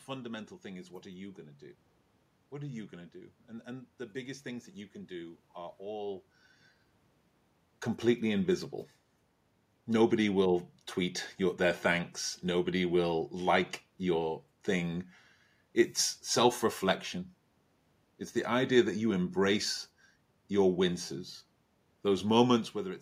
fundamental thing is what are you going to do? What are you going to do? And and the biggest things that you can do are all completely invisible. Nobody will tweet your their thanks. Nobody will like your thing. It's self-reflection. It's the idea that you embrace your winces. Those moments, whether it's